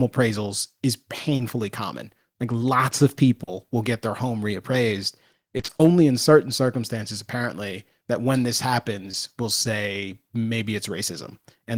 appraisals is painfully common. Like lots of people will get their home reappraised. It's only in certain circumstances, apparently, that when this happens, we'll say maybe it's racism. And